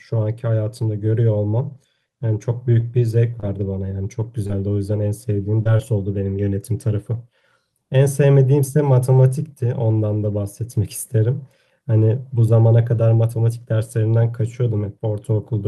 şu anki hayatımda görüyor olmam yani çok büyük bir zevk verdi bana yani çok güzeldi. O yüzden en sevdiğim ders oldu benim yönetim tarafı. En sevmediğimse matematikti. Ondan da bahsetmek isterim. Hani bu zamana kadar matematik derslerinden kaçıyordum hep ortaokuldur,